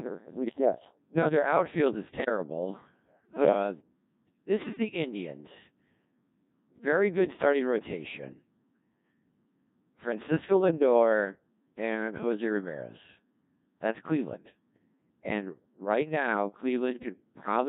either, at least yet. No, their outfield is terrible. Yeah. Uh, this is the Indians. Very good starting rotation. Francisco Lindor and Jose Ramirez. That's Cleveland. And right now, Cleveland could probably